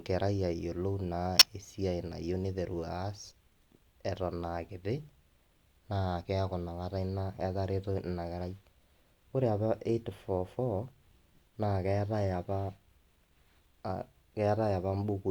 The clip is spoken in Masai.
enkerai ayiolou naa esiai nayieu niteru aas, eton aa kiti, naa keeku inakata inia etareto inia kerai. Wore apa eight four four naa keetae apa, keetae apa imbukui